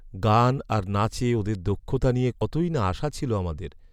গান আর নাচে ওদের দক্ষতা নিয়ে কতই না আশা ছিল আমাদের।